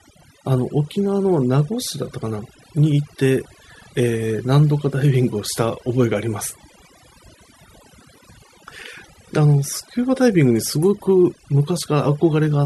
あの、沖縄の名護市だったかなに行って、えー、何度かダイビングをした覚えがあります。あの、スキューバダイビングにすごく昔から憧れがあ